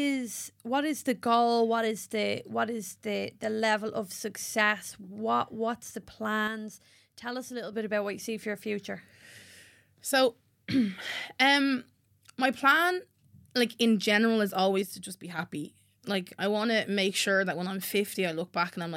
is what is the goal what is the what is the the level of success what what's the plans tell us a little bit about what you see for your future so um my plan like in general is always to just be happy like I want to make sure that when I'm 50 I look back and I'm